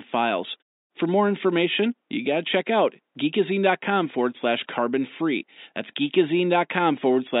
files. For more information, you got to check out geekazine.com forward slash carbon free. That's geekazine.com forward